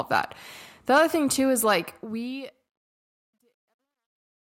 of that. The other thing too is like we did, everyone asked, do,